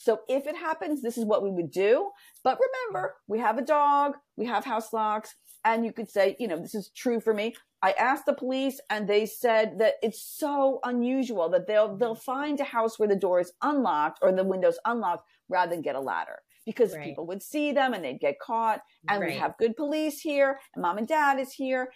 So if it happens, this is what we would do. But remember, we have a dog, we have house locks, and you could say, you know, this is true for me. I asked the police and they said that it's so unusual that they'll they'll mm-hmm. find a house where the door is unlocked or the window's unlocked rather than get a ladder because right. people would see them and they'd get caught and right. we have good police here and mom and dad is here